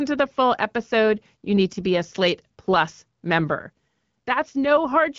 to the full episode, you need to be a Slate Plus member. That's no hardship.